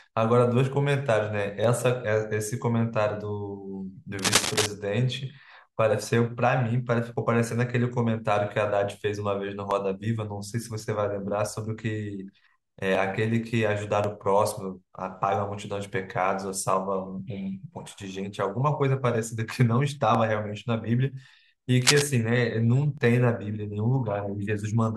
Agora, dois comentários, né? Essa, é- esse comentário do, do vice-presidente pareceu, para mim, pare- ficou parecendo aquele comentário que a Haddad fez uma vez no Roda Viva. Não sei se você vai lembrar sobre o que É aquele que ajudar o próximo, apaga uma multidão de pecados, ou salva um, um monte de gente, alguma coisa parecida que não estava realmente na Bíblia e que, assim, né, não tem na Bíblia em nenhum lugar. né? Jesus mandando